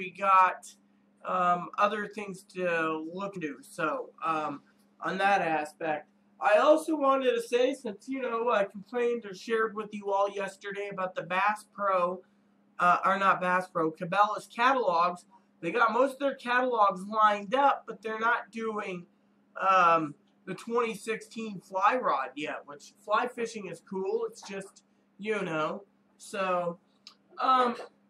we got um, other things to look into. So um, on that aspect, I also wanted to say, since, you know, I complained or shared with you all yesterday about the Bass Pro uh, are not Bass Pro, Cabela's catalogs. They got most of their catalogs lined up, but they're not doing um, the 2016 fly rod yet, which fly fishing is cool. It's just, you know. So, um,